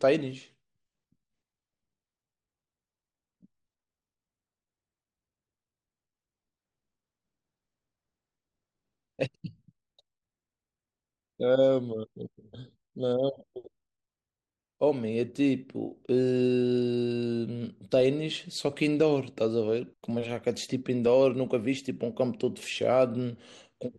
ténis. Ama, não. Homem, é tipo eh, ténis, só que indoor, estás a ver? Com umas raquetes tipo indoor, nunca viste tipo um campo todo fechado, com